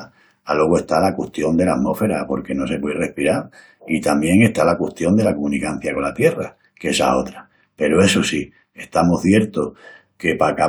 Alogu está la custión dela amósfera porque no se puei respiral, i tamién está la custión dela comunicancia cola Tierra, qu'essa es otra. Peru essu sí, estamus ciertus que pa